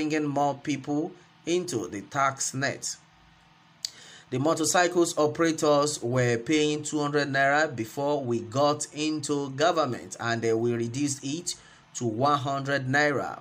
bringing more people into the tax net. The motorcycles operators were paying 200 naira before we got into government and uh, we reduced it to 100 naira.